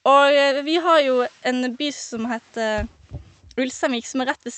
Og r vi har jo en by som heter Ulsteinvik, som er rett ved